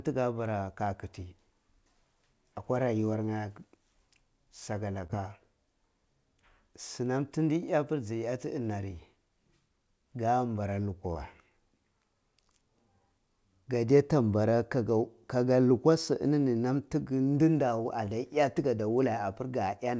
ti ga bana aga kiti akwa rayuwar nga bara lukwa weh ga dai tu nbana kaga kaga lu kwa si inini nam ti diki dinda ada yawe dika ta wulla apir ga iya